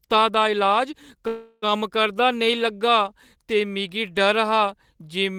लत्ता दा इलाज कम्म करदा नेईं लग्गा ते मिगी डर हा जे